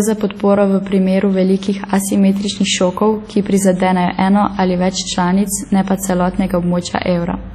za podporo v primeru velikih asimetričnih šokov, ki prizadenejo eno ali več članic, ne pa celotnega območja evra.